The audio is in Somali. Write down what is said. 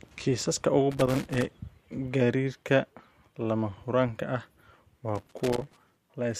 Kiisaska ugu badan ee gariirka lama huraanka ah waa kuwo la